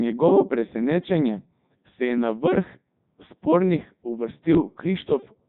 njegovo presenečenje se je na vrh spornih uvrstil Krištof